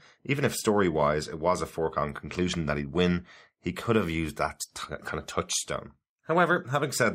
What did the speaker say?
Even if story-wise it was a foregone conclusion that he'd win, he could have used that t- kind of touchstone. However, having said